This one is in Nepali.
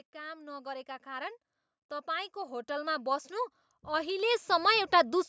काम नगरेका कारण तपाईँको होटलमा बस्नु अहिलेसम्म एउटा